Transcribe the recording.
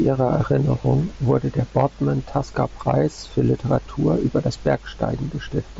ihrer Erinnerung wurde der Boardman-Tasker-Preis für Literatur über das Bergsteigen gestiftet.